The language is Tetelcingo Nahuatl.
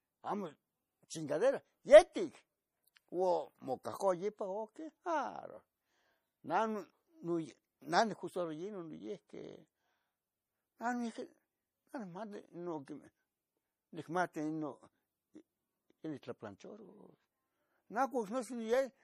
amo chingadera, yetic uan mocohcoua ipan oqueh aro, namo nale ne onigusaron inon noyihqui, noyihqui amo nimati noquemeh, nicmati inon ineh tlaplonchoros nah con noso